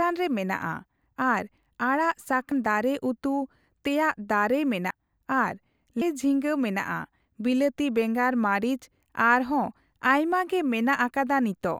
ᱨᱮ ᱢᱮᱱᱟᱜᱼᱟ ᱟᱨ ᱟᱲᱟᱜ ᱥᱟᱠᱟᱢ ᱫᱟᱨᱮ ᱩᱛᱩ ᱛᱮᱭᱟᱜ ᱫᱟᱨᱮ ᱢᱮᱱᱟᱜᱼᱟ ᱟᱨ ᱞᱮᱞᱮᱡᱷᱤᱜᱟᱹ ᱢᱮᱱᱟᱜᱼᱟ, ᱵᱤᱞᱟᱹᱛᱤ ᱵᱮᱸᱜᱟᱱ ᱢᱟᱨᱤᱪ ᱟᱨ ᱦᱚᱸ ᱟᱭᱢᱟ ᱜᱮ ᱢᱮᱱᱟᱜ ᱟᱠᱟᱫᱟ ᱱᱤᱛᱚᱜ᱾